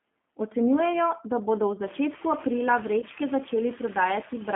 Ocenjujejo, da bodo v začetku aprila vrečke začeli prodajati